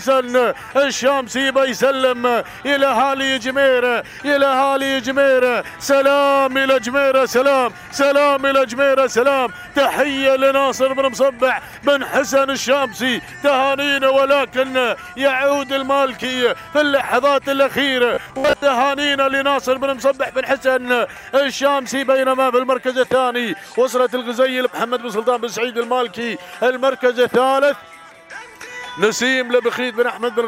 حسن الشامسي بيسلم الى هالي جميره الى هالي جميره سلام الى جميره سلام سلام الى جميره سلام تحيه لناصر بن مصبح بن حسن الشامسي تهانينا ولكن يعود المالكي في اللحظات الاخيره وتهانينا لناصر بن مصبح بن حسن الشامسي بينما في المركز الثاني وصلت الغزيل محمد بن سلطان بن سعيد المالكي المالكي المركز الثالث نسيم لبخيت بن احمد بن